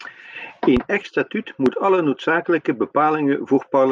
Een echt statuut moet alle noodzakelijke bepalingen voor